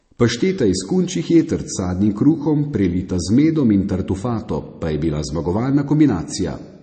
Pašteta iz kunčjih jetrc s sadnim kruhom, prelita z medom in tartufato, pa je bila zmagovalna kombinacija.